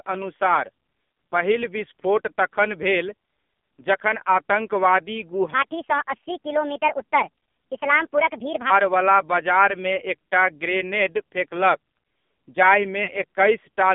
अनुसार, पहिल विस्फोट तखन भेल, जखन आतङ्कवादी गुवाहाटीसँ अस्सी किलोमीटर उत्तर, इस्लामपुरक भीड़भाड़ वला बजारमे एकटा ग्रेनेड फेकलक, जाहिमे एक्कैसटा